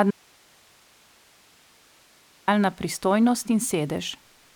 vladno teritorialna pristojnost in sedež.